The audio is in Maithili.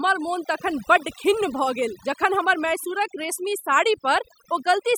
हमर मोन तखन बड्ड खिन्न भऽ गेल जखन हमर मैसूरक रेशमी साड़ीपर ओ गलतीसँ